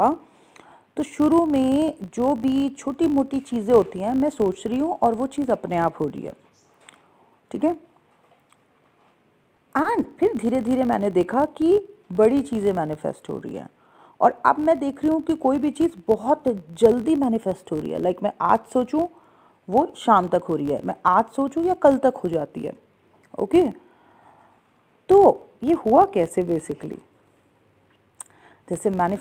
तो शुरू में जो भी छोटी मोटी चीज़ें होती हैं मैं सोच रही हूँ और वो चीज़ अपने आप हो रही है ठीक है एंड फिर धीरे धीरे मैंने देखा कि बड़ी चीज़ें मैनिफेस्ट हो रही हैं और अब मैं देख रही हूँ कि कोई भी चीज़ बहुत जल्दी मैनिफेस्ट हो रही है लाइक मैं आज सोचूँ वो शाम तक हो रही है मैं आज सोचूँ या कल तक हो जाती है ओके तो ये हुआ कैसे बेसिकली जैसे मैनिफेस्ट